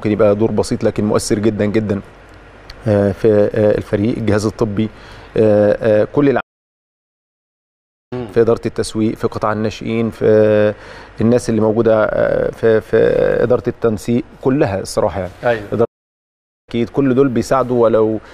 يبقى دور بسيط لكن مؤثر جدا جدا آه، في آه، الفريق الجهاز الطبي آه، كل العاملين في إدارة التسويق في قطاع الناشئين في الناس اللي موجودة في, في إدارة التنسيق كلها الصراحة يعني أيوة. إدارة بالتأكيد كل دول بيساعدوا ولو